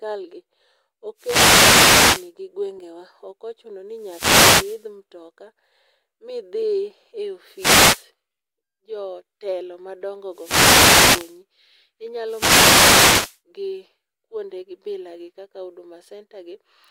sirikalgi okelna machiegni gi gwengewa. Ok ochuno ni nyaka iidh mtoka midhi e ofis jotelo madongogo manyalo konyi. Inyalo mana tiyo gi kwonde bilagi kaka Huduma centre gi